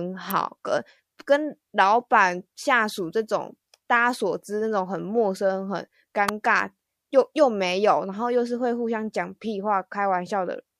好，跟跟老板下属这种大家所知那种很陌生、很尴尬。又又没有，然后又是会互相讲屁话、开玩笑的